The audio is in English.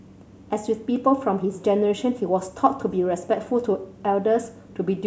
as with people from his generation he was taught to be respectful to elders to be